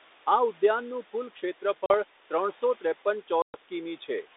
આ ઉદ્યાનનું કુલ ક્ષેત્રફળ ત્રણસો ત્રેપ્પન ચોરસ કિમી છે.